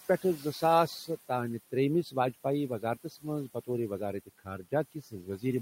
پٮ۪ٹھٕ زٕساس تانۍ ترٛیٚیِمس واجپایی وَزارتس منٛز بطور وَزارت خارجہ کِس ؤزیٖرِ